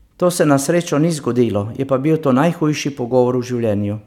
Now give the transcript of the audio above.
To se na srečo ni zgodilo, je pa bil to najhujši pogovor v življenju.